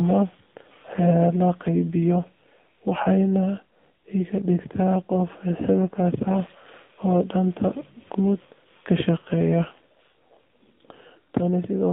ama ee lageybiyo wahayna igadigta gof qaas ah oo danta guud kashaqeya taani